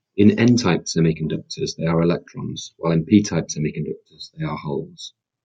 In n-type semiconductors they are electrons, while in p-type semiconductors they are holes.